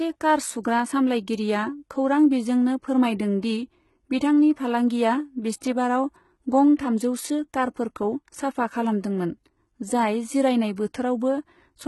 car सुग्रा सामलायगिरिया खौरां बिजोंनो फोरमायदों दि बिथांनि फालांगिया बिस्तिबाराव गं थामजौसो कारफोरखौ साफा खालामदोंमोन, जाय जिरायनाय बोथोरावबो